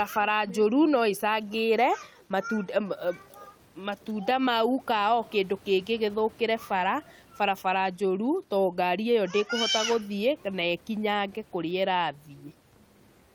Barabara njũru no ĩcangĩre matunda mau kana o kĩndũ kingĩ gĩthũkĩre bara, barabara njũru tondũ ngari ĩyo ndĩkũhota gũthiĩ na ĩkinyange kũrĩa ĩrathiĩ.